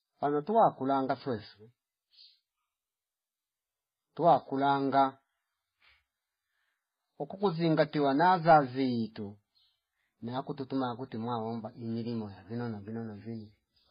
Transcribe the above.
pano tuwa kulanga sweswe tuwa kulanga ukuku zingatiwa nazazi zitu naya kutuma kuti mwaomba imilimo ya vino na vino na vino